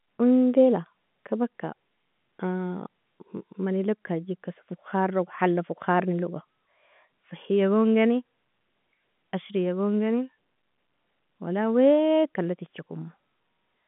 Undela kabaka manilog karjikeso fokharog hala fokharnilogo sahiaigongeni ashrigongeni wala weka alatijakomo,